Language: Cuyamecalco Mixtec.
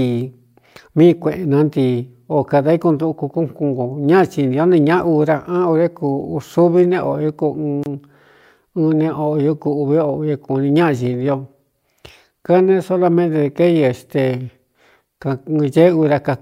míi kueꞌēn ná ntii o kādā íkuꞌnduku kúnkún nko ñáꞌa cidī ó neé ñaꞌa ura án o ré ku uxuvi nee o é ko u ne oo īó kuꞌūvé o é kūni ñáꞌa ñidí o kɨɨn ne sorométe de ké i é ste ka ñee ura